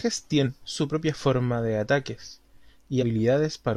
tienen su propia forma de ataques y habilidades para